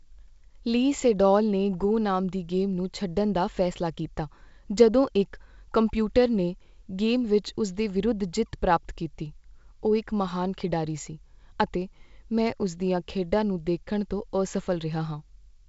ਲੀ ਸੇਡੋਲ ਨੇ "ਗੋ" ਨਾਮ ਦੀ ਗੇਮ ਨੂੰ ਛੱਡਣ ਦਾ ਫੈਸਲਾ ਕੀਤਾ ਜਦੋਂ ਇੱਕ ਕੰਪਿਊਟਰ ਨੇ ਗੇਮ ਵਿੱਚ ਉਸ ਦੇ ਵਿਰੁੱਧ ਜਿੱਤ ਪ੍ਰਾਪਤ ਕੀਤੀ। ਉਹ ਇਕ ਮਹਾਨ ਖਿਡਾਰੀ ਸੀ ਅਤੇ ਮੈਂ ਉਸ ਦੀਆਂ ਖੇਡਾਂ ਨੂੰ ਦੇਖਣ ਤੋਂ ਅਸਫ਼ਲ ਰਿਹਾ ਹਾਂ।